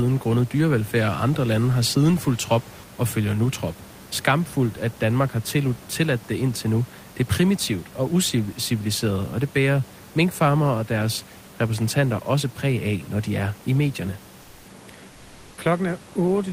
siden grundet dyrevelfærd, og andre lande har siden fuldt trop og følger nu trop. Skamfuldt, at Danmark har tilladt det indtil nu. Det er primitivt og usiviliseret, og det bærer minkfarmer og deres repræsentanter også præg af, når de er i medierne. Klokken er 8.20.